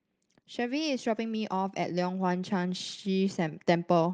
Shelvie is dropping me off at Leong Hwa Chan Si Temple